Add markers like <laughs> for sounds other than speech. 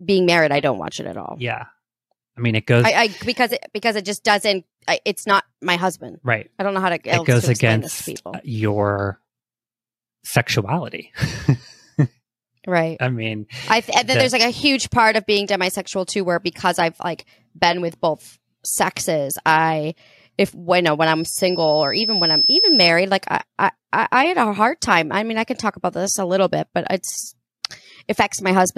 being married, I don't watch it at all. Yeah. I mean, it goes. I, I because it because it just doesn't. I, it's not my husband. Right. I don't know how to. It goes to against people. your sexuality. <laughs> right. I mean, I and then the, there's like a huge part of being demisexual too, where because I've like been with both sexes, I if when when I'm single or even when I'm even married, like I, I I had a hard time. I mean, I can talk about this a little bit, but it's affects my husband.